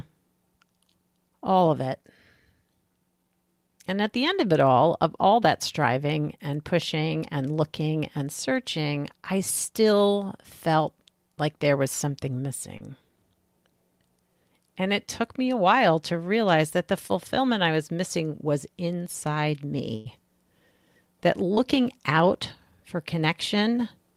all of it. And at the end of it all, of all that striving and pushing and looking and searching, I still felt like there was something missing. And it took me a while to realize that the fulfillment I was missing was inside me. That looking out for connection